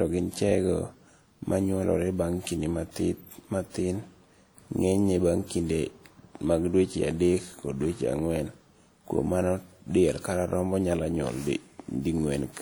gin chiaye go manyuolore bang' kinde mathin mathin , ngenyne bang' kinde mag dweche adek kod dweche angwen kuom mano diel kata rombo nyalo nyuol dingwen